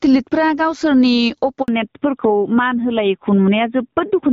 एथलीटफोरा गावसोरनि अप्प'नेन्टफोरखौ मान होलायैखौ नुनाया जोबोद